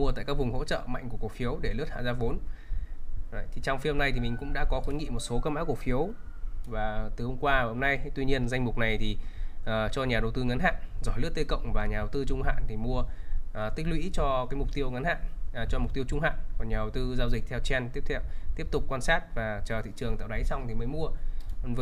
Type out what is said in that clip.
tại các vùng hỗ trợ mạnh của cổ phiếu để lướt hạ ra vốn Đấy, thì trong phim này thì mình cũng đã có khuyến nghị một số các mã cổ phiếu và từ hôm qua và hôm nay tuy nhiên danh mục này thì uh, cho nhà đầu tư ngắn hạn giỏi lướt t cộng và nhà đầu tư trung hạn thì mua uh, tích lũy cho cái mục tiêu ngắn hạn à, cho mục tiêu trung hạn còn nhà đầu tư giao dịch theo trend tiếp theo tiếp tục quan sát và chờ thị trường tạo đáy xong thì mới mua với